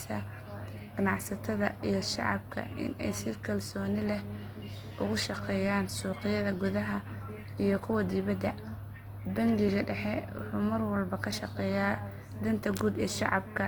ganacsatada iyo shacabka in ay si kalsooni leh ugu shaqeeyaan suuqyada gudaha iyo kuwa dibedda. Bangiga dhexe wuxuu mar walba ka shaqeeyaa danta guud ee shacabka.